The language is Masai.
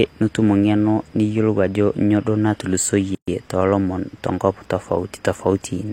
nitum ng'eno niyelo ajo nyoo doo naitulusoye to lomoon to nkop tofauti tofauti